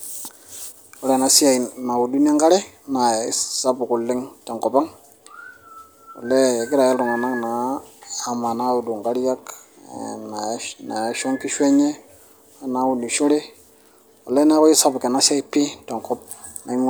Ore ena siai nauduni enkare naa isapuk oleng tenkop ang egira ake iltung'anak naan amanaa audu inkariak naisho nkishu enye o naunishore olee neeku aisapuk ena siai pii tenkop naing'ua